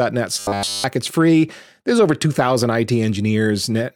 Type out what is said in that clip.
slash Slack. It's free. There's over 2,000 IT engineers, net,